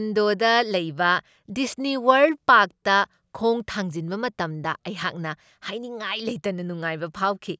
ꯑꯣꯔꯂꯦꯟꯗꯣꯗ ꯂꯩꯕ ꯗꯤꯁꯅꯤꯋꯥꯔꯜ꯭ꯗ ꯄꯥꯔꯛꯇ ꯈꯣꯡ ꯊꯥꯡꯖꯤꯟꯕ ꯃꯇꯝꯗ ꯑꯩꯍꯥꯛꯅ ꯍꯥꯏꯅꯤꯡꯉꯥꯏ ꯂꯩꯇꯅ ꯅꯨꯡꯉꯥꯏꯕ ꯐꯥꯎꯈꯤ ꯫